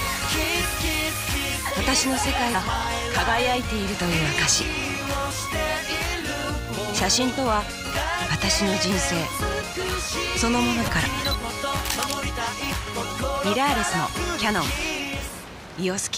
私の世界が輝いているという証写真とは私の人生そのものからミラーレスのキャノンイオス